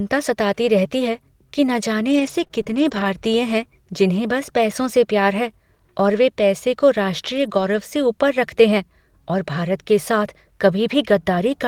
चिंता सताती रहती है कि ना जाने ऐसे कितने भारतीय हैं जिन्हें बस पैसों से प्यार है और वे पैसे को राष्ट्रीय गौरव से ऊपर रखते हैं और भारत के साथ कभी भी गद्दारी कर